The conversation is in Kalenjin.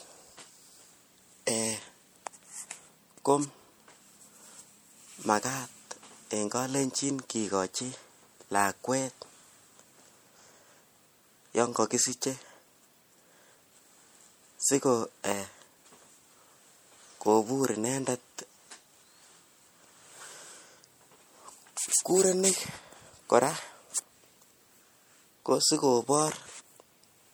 komakat en nkalenjin kikochi lakwet yangagisiche sikobit inendet kurenik koraa sikobar